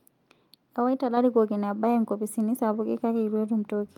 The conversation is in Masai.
Ewaita larikok ina bae nkopisini sapuki kake eitu etum toki